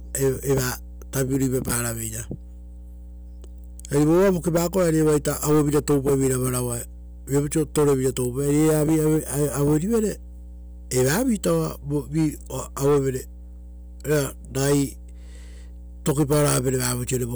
uvare vova vokipakou, ari auevira toupaiveira varaua, viapau oisio torevira toupaivere varau, ari evavi oa ragai tokipaoro avapere vavoisiore